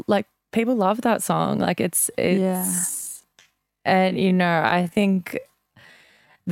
like people love that song, like it's it's, yeah. and you know, I think